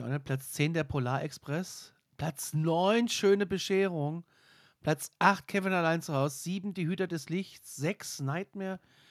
auch nicht. Platz 10 der Polarexpress. Platz 9 Schöne Bescherung. Platz 8 Kevin allein zu Hause. 7 Die Hüter des Lichts. 6 Nightmare.